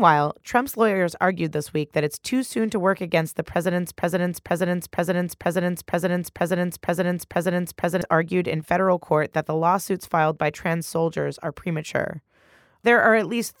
Meanwhile, Trump's lawyers argued this week that it's too soon to work against the president's ban argued in federal court that the lawsuits filed by trans soldiers are premature. There are at least